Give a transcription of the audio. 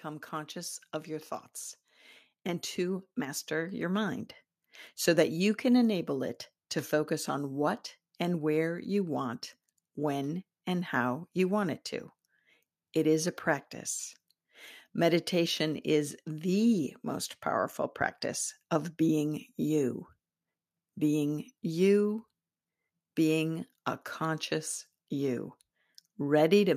conscious of your thoughts and to master your mind so that you can enable it to focus on what and where you want, when and how you want it to. It is a practice. Meditation is the most powerful practice of being you. Being you being a conscious you, ready to